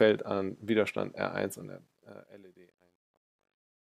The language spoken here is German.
fällt an Widerstand R1 und äh, LED 1 ab, weil eben